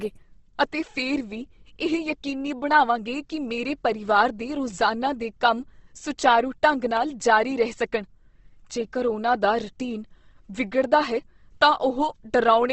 ਅਤੇ ਫਿਰ ਵੀ ਇਹ ਯਕੀਨੀ ਬਣਾਵਾਂਗੇ ਕੀ ਮੇਰੇ ਪਰਿਵਾਰ ਦੇ ਰੋਜ਼ਾਨਾ ਦੇ ਕੰਮ ਸੁਚਾਰੂ ਢੰਗ ਨਾਲ ਜਾਰੀ ਰਹਿ ਸਕਣ। ਜੇਕਰ ਉਨ੍ਹਾਂ ਦਾ ਰੁਟੀਨ ਵਿਗੜਦਾ ਹੈ ਤਾਂ ਉਹ ਡਰਾਉਣੇ